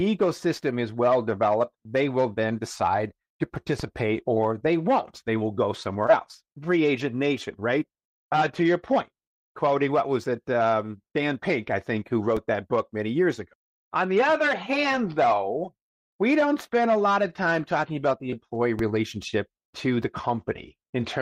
the ecosystem is well developed they will then decide to participate or they won't they will go somewhere else free agent nation right uh, to your point quoting what was it, um, Dan Pink, I think, who wrote that book many years ago. On the other hand, though, we don't spend a lot of time talking about the employee relationship to the company in